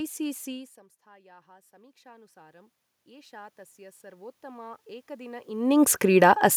ACC. संस्थायाः समीक्षानुसारम्, एषा तस्य सर्वोत्तमा एकदिन इन्निङ्ग्स् क्री़डा